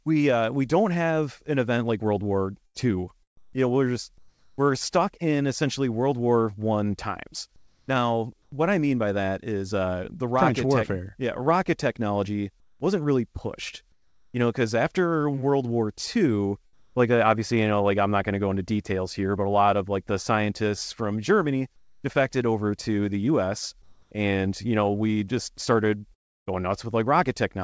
we uh, we don't have an event like World War II. You know, we're just we're stuck in essentially World War One times. Now, what I mean by that is uh, the rocket te- yeah, rocket technology wasn't really pushed, you know, because after World War II, like uh, obviously, you know, like I'm not going to go into details here, but a lot of like the scientists from Germany defected over to the U.S. and you know we just started going nuts with like rocket